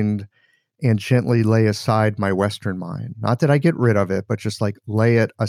and gently lay aside my Western mind. Not that I get rid of it, but just like lay it